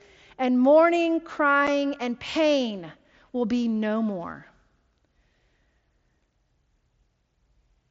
and mourning, crying, and pain will be no more.